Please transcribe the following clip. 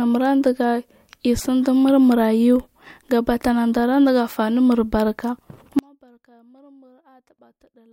diga isundu murmul aiyu gabata nadafunur barka kuma